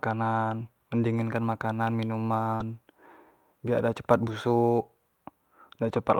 makanan, mendingin kan makanan, minuman biak dak cepat busuk, dak cepat